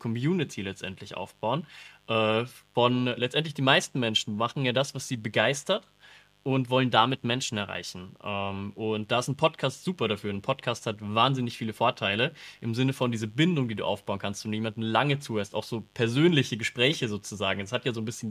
Community letztendlich aufbauen. Äh, von letztendlich die meisten Menschen machen ja das, was sie begeistert und wollen damit Menschen erreichen. Ähm, und da ist ein Podcast super dafür. Ein Podcast hat wahnsinnig viele Vorteile im Sinne von diese Bindung, die du aufbauen kannst, wenn du jemanden lange zuhörst, auch so persönliche Gespräche sozusagen. Es hat ja so ein bisschen